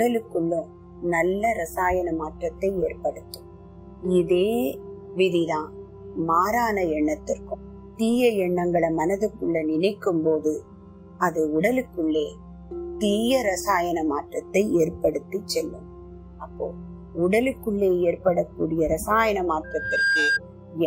உடலுக்குள்ளோ நல்ல ரசாயன மாற்றத்தை ஏற்படுத்தும் இதே விதிதான் மாறான எண்ணத்திற்கும் தீய எண்ணங்களை மனதுக்குள்ள நினைக்கும் போது அது உடலுக்குள்ளே தீய ரசாயன மாற்றத்தை ஏற்படுத்தி செல்லும் அப்போ உடலுக்குள்ளே ஏற்படக்கூடிய ரசாயன மாற்றத்திற்கு